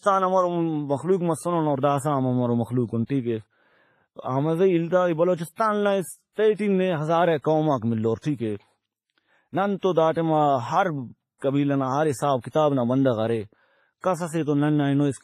آن ہمرو مخلوق مسُنن اور ہم ہمرو مخلوق اُن ٹھیکے ۔احمد زئی التازئی بلوچستان نا تہٹی نے ہزارا قوماک ملور ٹھیکے نن تو دا ٹائما ہر قبیلہ نا ہر حساب کتاب نا بندغ ارے کسسے تو نن اینو